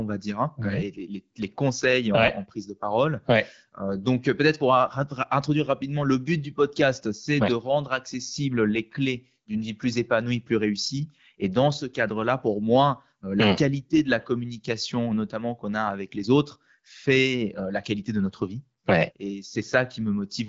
on va dire, hein, les, conseils en, prise de parole. donc peut-être pour introduire rapidement, le but du podcast, c'est de rendre accessibles les clés d'une vie plus épanouie, plus réussie. Et dans ce cadre-là, pour moi, la mmh. qualité de la communication, notamment qu'on a avec les autres, fait la qualité de notre vie. Et c'est ça qui me motive